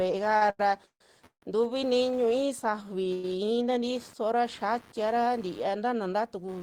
ve'eka ra tuvi niñu i'in safi i'ita tisora xiatiara tia taana ta'atu kivi